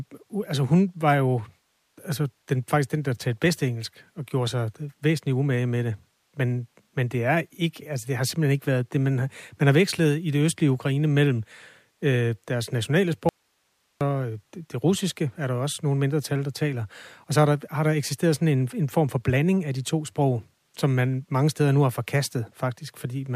altså, hun var jo altså, den, faktisk den, der talte bedst engelsk, og gjorde sig væsentligt umage med det. Men, men det er ikke, altså det har simpelthen ikke været det. Man har, man har vekslet i det østlige Ukraine mellem Øh, deres nationale sprog, øh, det russiske er der også nogle mindre tal, der taler. Og så har der, har der eksisteret sådan en, en form for blanding af de to sprog, som man mange steder nu har forkastet faktisk, fordi